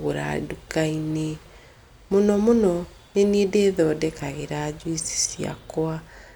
kũgũra nduka-inĩ. Mũno mũno niĩ nĩniĩ ndĩthondekagĩra njuici ciakwa.